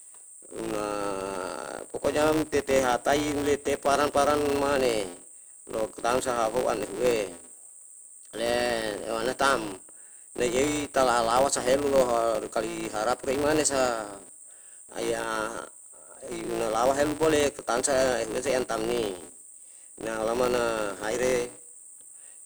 una pokonya umtetehatai imle te parang parang mane, lou tamsa hahou an lehuwe. ewana tam lei ei tala alawa sahelu loho kali harap rei mane sa, aiya i unalawa helu boleh ke tamsa ehuese an tamni, na lama na haire